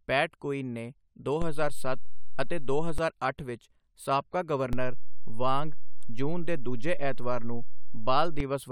pet Quinn ਨੇ ਦੋ ਹਜ਼ਾਰ ਸੱਤ ਅਤੇ ਦੋ ਹਜ਼ਾਰ ਅੱਠ ਵਿੱਚ ਸਾਬਕਾ ਗਵਰਨਰ ਵਾਂਗ ਜੂਨ ਦੇ ਦੂਜੇ ਐਤਵਾਰ ਨੂੰ ਬਾਲ ਦਿਵਸ